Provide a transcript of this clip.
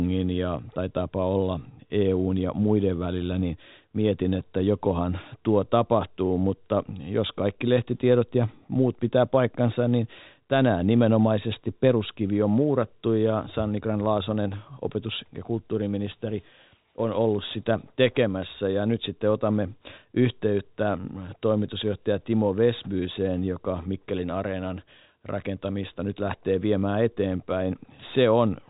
ja taitaapa olla EUn ja muiden välillä, niin mietin, että jokohan tuo tapahtuu, mutta jos kaikki lehtitiedot ja muut pitää paikkansa, niin tänään nimenomaisesti peruskivi on muurattu ja Sanni Gran Laasonen, opetus- ja kulttuuriministeri, on ollut sitä tekemässä. Ja nyt sitten otamme yhteyttä toimitusjohtaja Timo Vesbyyseen, joka Mikkelin areenan rakentamista nyt lähtee viemään eteenpäin. Se on